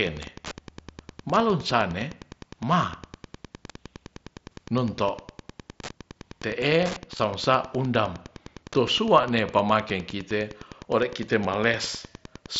mal sane mah nunto te'e salsa undang to sua'ne pamake kite ore kite ma les